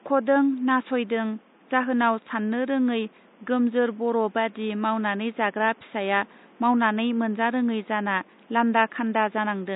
सोबखदों नासयदों जाहोनाव साननो रोङै गोमजोर बर बादि मावनानै जाग्रा फिसाया मावनानै मोनजारोङै जाना लान्दा खान्दा जानांदों.